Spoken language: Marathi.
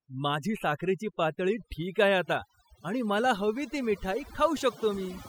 माझी साखरेची पातळी ठीक आहे आता आणि मला हवी ती मिठाई खाऊ शकतो मी.